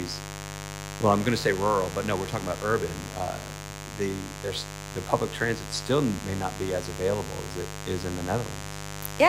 these, well, I'm going to say rural, but no, we're talking about urban. Uh, the, there's, the public transit still may not be as available as it is in the Netherlands. Yeah,